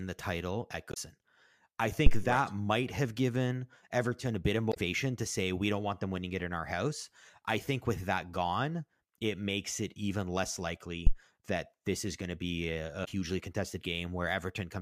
the title at Goodison. I think that right. might have given Everton a bit of motivation to say we don't want them winning it in our house. I think with that gone, it makes it even less likely that this is going to be a, hugely contested game where Everton comes